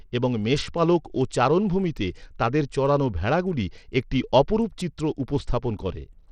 এবং মেষপালক ও চারণভূমিতে তাদের চরানো ভেড়াগুলি একটি অপরূপ চিত্র উপস্থাপন করে।